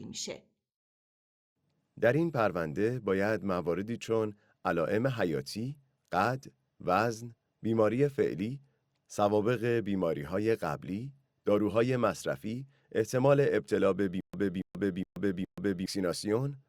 میشه. در این پرونده باید مواردی چون علائم حیاتی، قد، وزن، بیماری فعلی، سوابق بیماری های قبلی، داروهای مصرفی، احتمال ابتلا به واکسیناسیون،